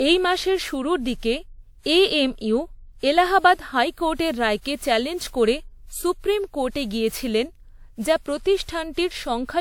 এই মাসের শুরুর দিকে, এএমইউ এলাহাবাদ হাইকোর্টের রায়কে চ্যালেঞ্জ করে সুপ্রিম কোর্টে গিয়েছিলেন, যা প্রতিষ্ঠানটির সংখ্যালঘু